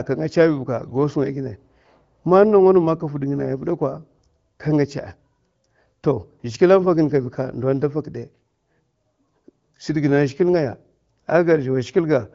ka ngèchè bi bèka ka giya kinè, man nawa nawa man kafud gid ngaya a pa sudakwa, angèmèmè ka ndi vazaz vu ngaya, zhigilè da vak ginè kabi ndo da vak dè? Shudgidè a zhigilè ngaya,